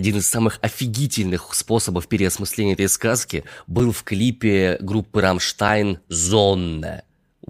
один из самых офигительных способов переосмысления этой сказки был в клипе группы «Рамштайн» «Зонне»